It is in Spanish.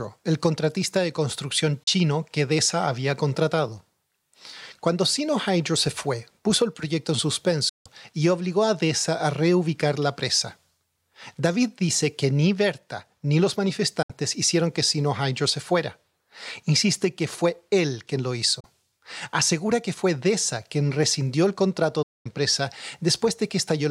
el contratista de construcción chino que DESA había contratado. Cuando Sinohydro se fue, puso el proyecto en suspenso y obligó a DESA a reubicar la presa. David dice que ni Berta ni los manifestantes hicieron que Sinohydro se fuera. Insiste que fue él quien lo hizo. Asegura que fue Dessa quien rescindió el contrato empresa después de que estalló